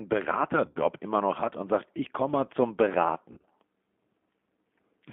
Beraterjob immer noch hat und sagt, ich komme mal zum Beraten.